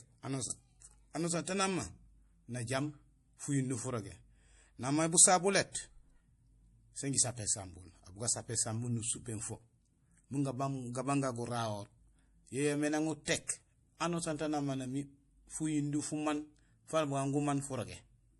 anusaan taan nama najaam fuyundum furogé, nang may busaha buléét sén jisapéén sambun; aw busapéén sabun nusupin fo ming gabaaŋ gagu garahoor; yo yoomé nang utéék anusaan taan nama nami fuyundum fumaan fara bugaan gumaan furogé.